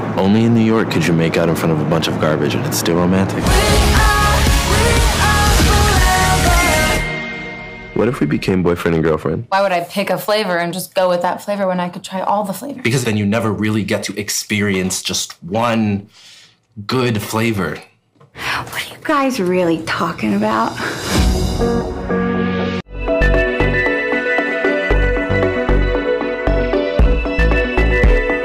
Only in New York could you make out in front of a bunch of garbage and it's still romantic. what if we became boyfriend and girlfriend? Why would I pick a flavor and just go with that flavor when I could try all the flavors? Because then you never really get to experience just one good flavor. What are you guys really talking about?